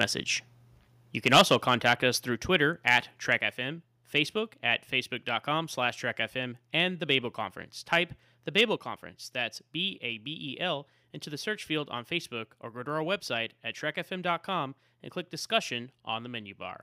message. You can also contact us through Twitter at trekfm Facebook at facebook.com slash trekfm, and the Babel Conference. Type the Babel Conference, that's B A B E L, into the search field on Facebook or go to our website at trekfm.com and click discussion on the menu bar.